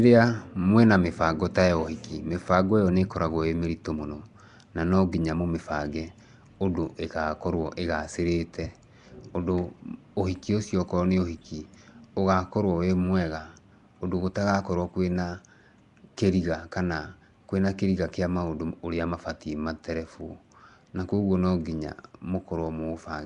Rĩrĩa mwĩna mĩbango ta ya ũhiki, mĩbango ĩyo nĩ ĩkoragwo ĩĩ mĩritũ mũno, na no nginya mũmĩbange ũndũ ĩgakorwo ĩgacĩrĩte. Ũndũ ũhiki ũcio okorwo nĩ ũhiki, ũgakorwo wĩ mwega, ũndũ gũtagakorwo kwĩna kĩriga kana kwĩna kĩriga kĩa maũndũ ũrĩa mabatiĩ materebwo. Na kũguo no nginya, mũkorwo mũũbangĩte